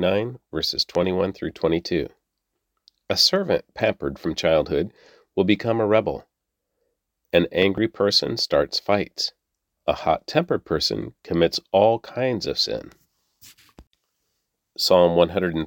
29, verses 21 through 22. A servant pampered from childhood will become a rebel. An angry person starts fights. A hot tempered person commits all kinds of sin. Psalm 130,